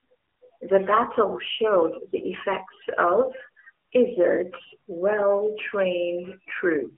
The battle showed the effects of Izard's well trained troops.